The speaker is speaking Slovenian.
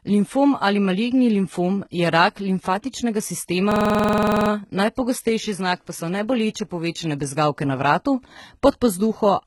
Limfom ali maligni limfom je rak limfatičnega sistema, najpogostejši znak pa so neboleče povečane bezgavke na vratu, pod pazduho